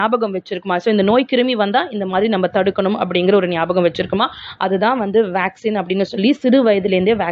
ஞாபகம் வச்சிருக்குமா ஸோ இந்த நோய் கிருமி வந்தால் இந்த மாதிரி நம்ம தடுக்கணும் அப்படிங்கிற ஒரு ஞாபகம் வச்சிருக்குமா அதுதான் வந்து வேக்சின் அப்படின்னு சொல்லி சிறு வயதுலேருந்தே